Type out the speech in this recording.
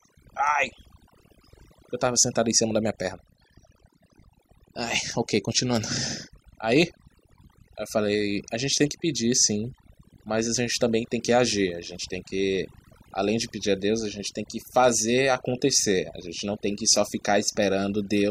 Ai. Porque eu tava sentado em cima da minha perna. Ai, ok, continuando. Aí, eu falei, a gente tem que pedir, sim, mas a gente também tem que agir, a gente tem que além de pedir a Deus, a gente tem que fazer acontecer. A gente não tem que só ficar esperando Deus